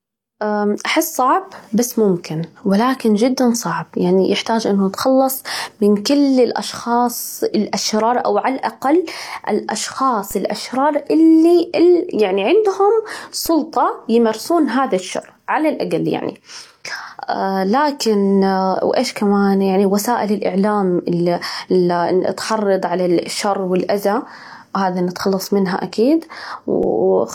أحس صعب، بس ممكن، ولكن جدًا صعب، يعني يحتاج أن يتخلص من كل الأشخاص الأشرار، أو على الأقل الأشخاص الأشرار اللي يعني عندهم سلطة يمارسون هذا الشر على الأقل يعني، لكن، وأيش كمان؟ وسائل الإعلام التي تحرض على الشر والأذى، هذه نتخلص منها أكيد، وخلاص.